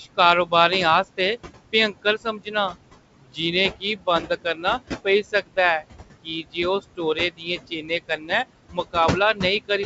कारोबारें आस्तै भ्यंकर समझना आं जिʼनें गी बंद करना पेई सकदा ऐ की जे ओह् स्टोरें दियें चेनें कन्नै मकाबला नेईं करी